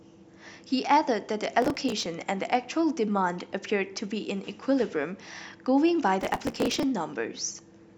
he added that the allocation and the actual demand appeared to be in equilibrium going by the application numbers